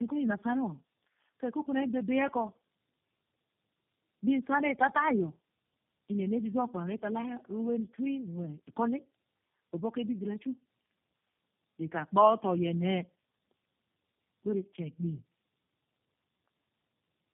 nu kur ni na san ru wa ko ku ku me e be yen ko bi nsa re tata yon, enenu re juju wa okpun re ru re hu wen ekorme obo ko bibi ra echu, re ka kpaā oton yen ne, wen re chen epeii